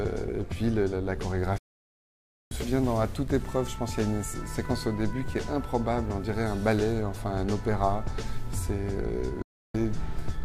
et puis la, chorégraphie. souviens, dans, à toute épreuve, je pense qu'il y a une séquence au début qui est improbable, on dirait un ballet, enfin un opéra. C'est euh,